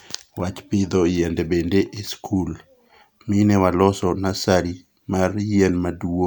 wach pidho yiende bende school mi ne wa loso nursery mar yien maduong'